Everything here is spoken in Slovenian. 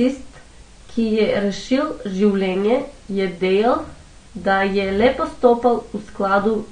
ki je rešil življenje, je dejal, da je le postopal v skladu